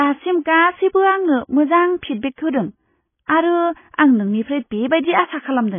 दासिम गासैबो आंनो मोजां फिडबेक होदों आरो आं नोंनिफ्रायबो बेबायदि आसा खालामदों।